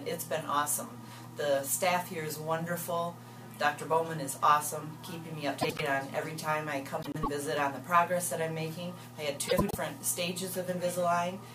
it's been awesome. The staff here is wonderful. Dr. Bowman is awesome, keeping me up to date on every time I come in and visit on the progress that I'm making. I had two different stages of Invisalign,